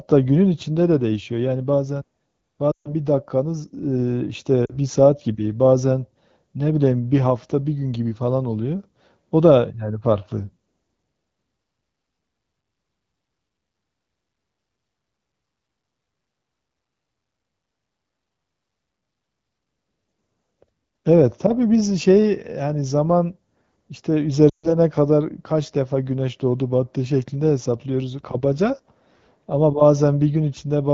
hatta günün içinde de değişiyor. Yani bazen Bazen bir dakikanız e, işte bir saat gibi, bazen ne bileyim bir hafta bir gün gibi falan oluyor. O da yani farklı. Evet tabii biz şey yani zaman işte üzerimize ne kadar kaç defa güneş doğdu battı şeklinde hesaplıyoruz kabaca. Ama bazen bir gün içinde